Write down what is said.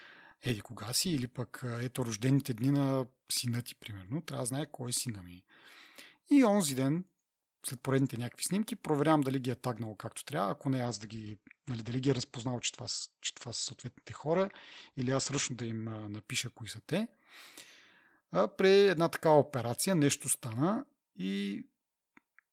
еди кога си, или пък ето рождените дни на сина ти, примерно, трябва да знае кой е сина ми. И онзи ден след поредните някакви снимки, проверявам дали ги е тагнало както трябва, ако не аз да ги, нали, дали ги е разпознал, че това, че това са съответните хора, или аз ръчно да им а, напиша кои са те. А, при една такава операция нещо стана и